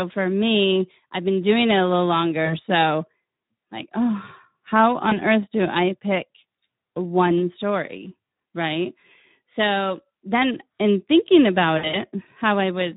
for me, I've been doing it a little longer. So, like, oh, how on earth do I pick one story? Right. So then, in thinking about it, how I would